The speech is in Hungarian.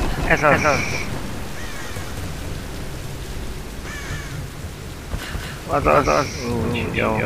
Ez az. azaz, úgy,